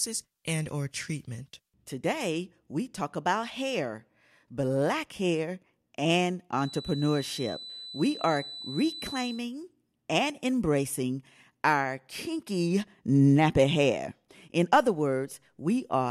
and or treatment. Today, we talk about hair, black hair, and entrepreneurship. We are reclaiming and embracing our kinky nappy hair. In other words, we are